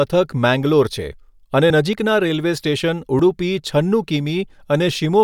મેંગલોર છે અને નજીકના રેલવે સ્ટેશન ઉડુપી છન્નુ કિમી અને શિમોગા